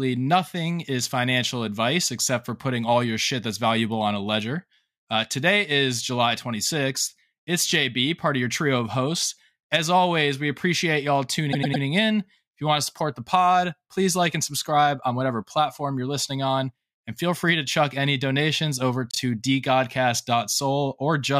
nothing is financial advice except for putting all your shit that's valuable on a ledger. Uh, today is July 26th. It's JB, part of your trio of hosts. As always, we appreciate y'all tuning in. If you want to support the pod, please like and subscribe on whatever platform you're listening on. And feel free to chuck any donations over to dgodcast.soul or